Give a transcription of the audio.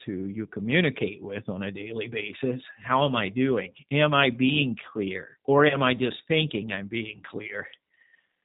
who you communicate with on a daily basis, how am I doing? Am I being clear? Or am I just thinking I'm being clear?